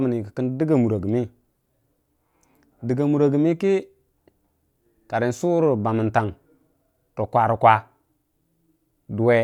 kən dəgga mura gəmmi hii dəgga mura gəmmi kə karən surə bamən tang rə kwarə kwa duwe